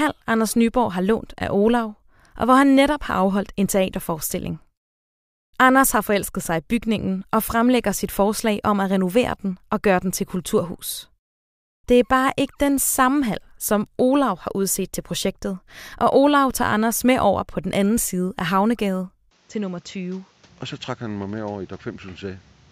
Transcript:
halv, Anders Nyborg har lånt af Olav, og hvor han netop har afholdt en teaterforestilling. Anders har forelsket sig i bygningen og fremlægger sit forslag om at renovere den og gøre den til kulturhus. Det er bare ikke den hal, som Olav har udset til projektet, og Olav tager Anders med over på den anden side af Havnegade til nummer 20. Og så trækker han mig med over i Dok 5000 som sagde,